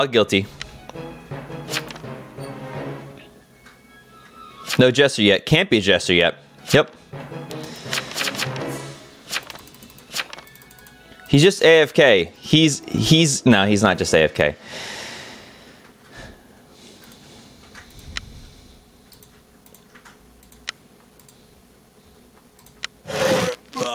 guilty. No jester yet. Can't be a jester yet. He's just AFK. He's he's no, he's not just AFK.